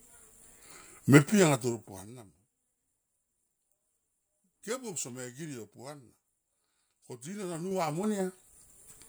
ma pi anga toro puana ma, ke buop seme i girie o puana ko tina na nuva monia